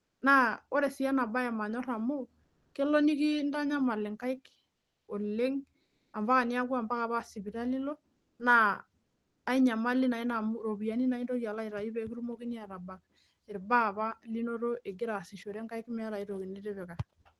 naa ore sii ena baye manyorr kelo niki nikintanyamal inkaik oleng ampaka niaku ampaka naa sipitali ilo naa ae nyamali naa ina amu iropiyiani naa intoki alo aitai pee kitumokini atabak irbaa apa linoto igira aasishore inkaik meeta aetoki nitipika.